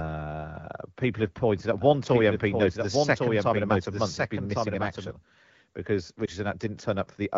uh, people have pointed out one Tory MP noted the second time in a matter of months he's been missing in action because Richardson didn't turn up for the